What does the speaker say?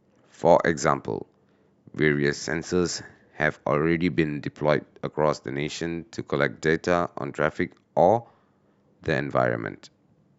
for example various sensors have already been deployed across the nation to collect data on traffic or the environment